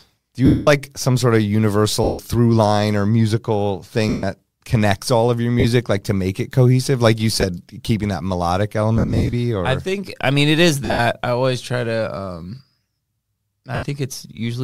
Do you like some sort of universal through line or musical thing that connects all of your music like to make it cohesive like you said keeping that melodic element maybe or I think I mean it is that I always try to um I think it's usually